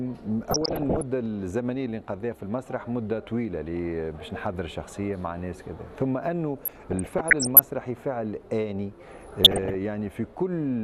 اولا المده الزمنيه اللي نقضيها في المسرح مده طويله اللي باش نحضر الشخصيه مع ناس كذا ثم انه الفعل المسرحي فعل اني آه، يعني في